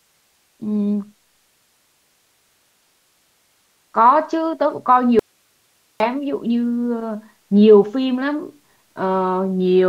Ừm, có chứ tớ cũng coi nhiều thám ví dụ như ờ, nhiều phim lắm. Ờ, nhiều